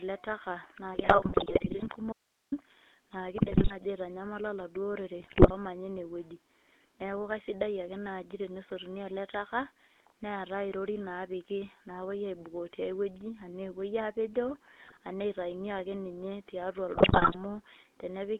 ele taka naakeyau imoyiaritin kumok aa keidim naaji aitanyamala olopeny oladuo orere loomanya enewueji neeku kaisidai ake naaji tenesotuni ele taka neetai irorin naapiki naapuoi aaibukoo tiaiwueji enaa epuo aapejoo enaa eitumiya akeninye tiatua olduka amu tenepiki